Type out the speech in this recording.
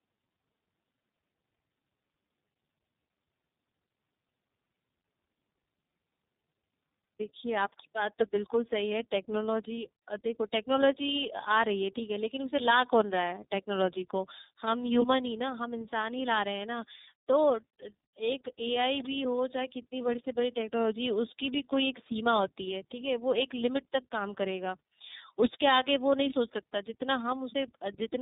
देखिए आपकी बात तो बिल्कुल सही है टेक्नोलॉजी अ, देखो टेक्नोलॉजी आ रही है ठीक है लेकिन उसे ला कौन रहा है टेक्नोलॉजी को हम ह्यूमन ही ना हम इंसान ही ला रहे हैं ना तो एक एआई भी हो चाहे कितनी बड़ी से बड़ी टेक्नोलॉजी उसकी भी कोई एक सीमा होती है ठीक है वो एक लिमिट तक काम करेगा उसके आगे वो नहीं सोच सकता जितना हम उसे जितना